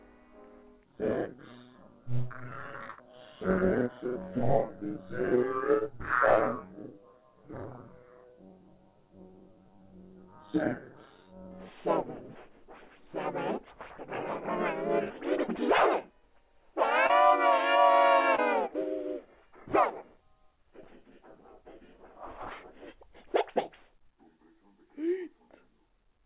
six, six, one, zero, six, seven, seven.